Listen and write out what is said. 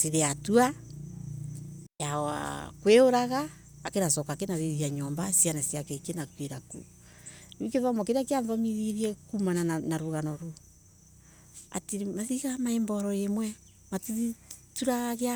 hatua ya kwioraga akinasokaakinavivia nyomba na ciana ciake ikina thirira kuo riu kithomo nathomire kumana na vugano riu ati mathiga maim bolo imwe matituraga gia